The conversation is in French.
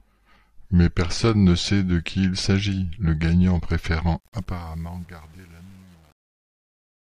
Mais personne ne sait de qui il s'agit, le gagnant préférant apparemment garder l'anonymat.